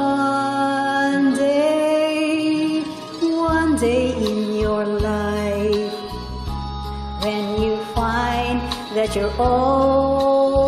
in your life when you find that you're always